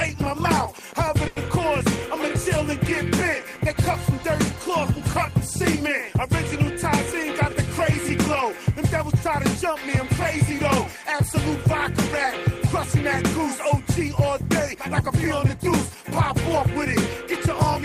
take my mouth. However, the cause, I'ma chill and get bit. That cut from dirty cloth and cut from semen. Original ain't got the crazy glow. Them devils try to jump me, I'm crazy though. Absolute vodka rat. Crushing that goose, OG all day, like I feel the deuce. Pop off with it, get your army